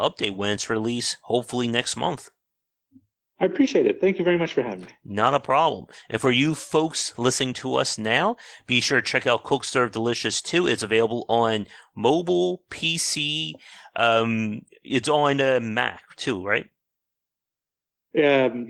update when it's released, hopefully next month. I appreciate it. Thank you very much for having me. Not a problem. And for you folks listening to us now, be sure to check out Cook Serve Delicious too. It's available on mobile, PC. Um, it's on uh, Mac too, right? Um,